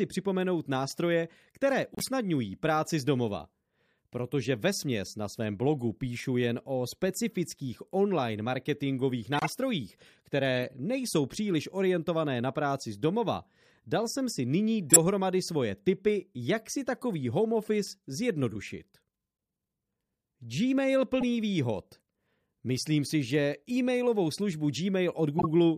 připomenout nástroje, které usnadňují práci z domova. Protože ve směs na svém blogu píšu jen o specifických online marketingových nástrojích, které nejsou příliš orientované na práci z domova, dal jsem si nyní dohromady svoje tipy, jak si takový home office zjednodušit. Gmail plný výhod – Myslím si, že e-mailovou službu Gmail od Google